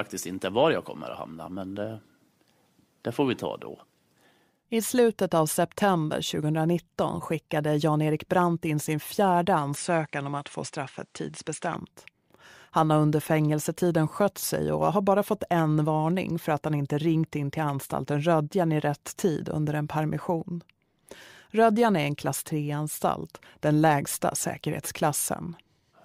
faktiskt inte var jag kommer att hamna men det, det får vi ta då. I slutet av september 2019 skickade Jan-Erik Brandt in sin fjärde ansökan om att få straffet tidsbestämt. Han har under fängelsetiden skött sig och har bara fått en varning för att han inte ringt in till anstalten Rödjan i rätt tid under en permission. Rödjan är en klass 3-anstalt, den lägsta säkerhetsklassen.